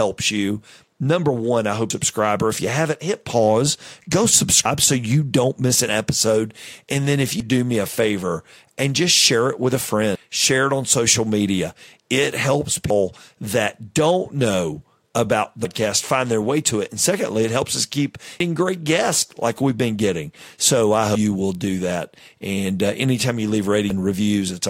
helps you, Number one, I hope subscriber. If you haven't, hit pause, go subscribe so you don't miss an episode. And then if you could do me a favor and just share it with a friend, share it on social media it helps people that don't know about the podcast find their way to it. And secondly, it helps us keep getting great guests like we've been getting. So I hope you will do that. And uh, anytime you leave ratings and reviews, it's